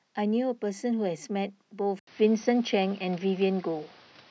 I knew a person who has met both Vincent Cheng and Vivien Goh